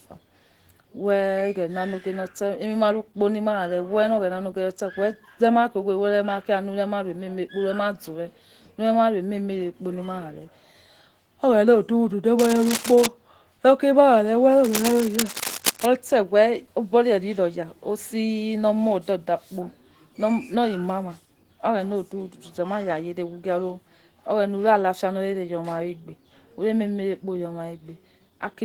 were urema khoghue weru rema khoghue weru re ma zowel ememe re kpo liware weloghena lofie emi ma ru kpo lima re weloyhena logie lotse wehi nems zowel werehia khai werena remi irere kpo lima re. oghena odududu imi ma nikpo okina mare wehuse obore liroya obore lira ya osi lomo doda kpo loci mama oghena zema da yari ughuaro ura afia lome re yoma agbe